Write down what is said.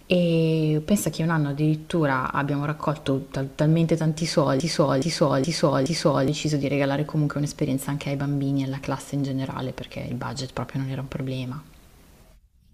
e pensa che un anno addirittura abbiamo raccolto tal- talmente tanti soldi deciso di regalare comunque un'esperienza anche ai bambini e alla classe in generale perché il budget proprio non era un problema.